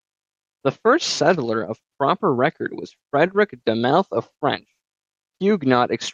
The first settler of proper record was Frederick DeMouth of French Huguenot